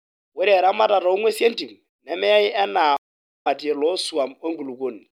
Ore eramatata oo ng`uesi entim nemeyai enaa oramatie loo swam o enkulukuoni.